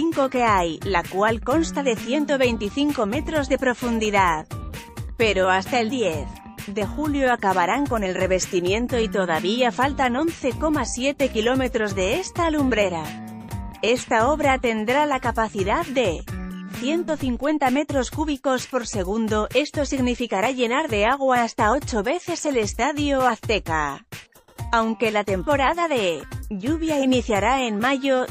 que hay, la cual consta de 125 metros de profundidad. Pero hasta el 10 de julio acabarán con el revestimiento y todavía faltan 11,7 kilómetros de esta lumbrera. Esta obra tendrá la capacidad de 150 metros cúbicos por segundo, esto significará llenar de agua hasta 8 veces el estadio Azteca. Aunque la temporada de lluvia iniciará en mayo,